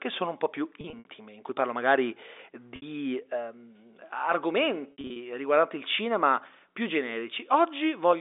che sono un po' più intime, in cui parlo magari di ehm, argomenti riguardanti il cinema più generici. Oggi